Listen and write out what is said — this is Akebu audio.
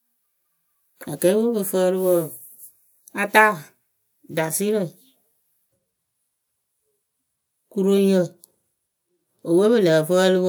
Akɛɛpǝ we pɨ fǝǝlǝwǝǝ ataa dasɩrǝ, kuroŋyǝ epǝ we pɨ lǝǝ fǝǝlɨ